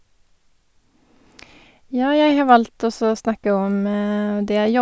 Ja, jeg har valgt å så snakke om det jeg